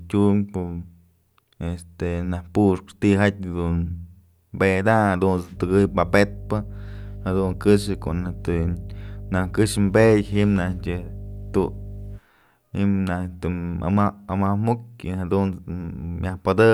jedun tyum este najk puxk ti'ija jatyë dun bedayn jadunt's tëkënyë bapetpë jadun këxë ko'o najtyë dun këxë pedyë ji'im najtyë du, ji'im najtyë tëm amajmukyë myaj